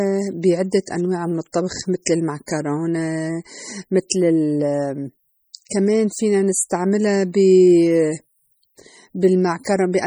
بي عدّة أنواع من الطّبخ متل المعكرونا متل ال- كمان فينا نِسْتعمِلا بي- بالمعكرو- بي